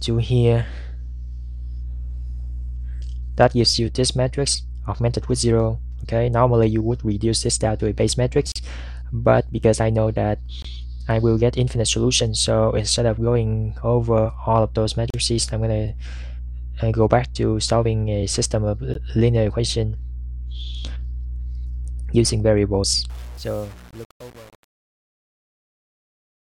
here. That gives you this matrix augmented with zero. Okay, normally you would reduce this down to a base matrix, but because I know that I will get infinite solutions, so instead of going over all of those matrices, I'm gonna uh, go back to solving a system of linear equation using variables. So look over the matrices, I see that you can